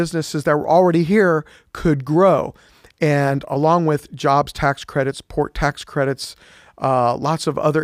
businesses that were already here could grow. And along with jobs tax credits, port tax credits, uh, lots of other